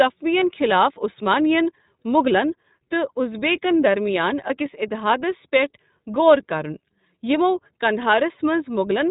صفوِین خٕلاف عُثمانیٚن، مُغلن تہٕ اُزبیکن درمِیان اَکِس اِتحادس پیٚٹھ غور کرُن، یِمو قندھارس منٛز مُغلن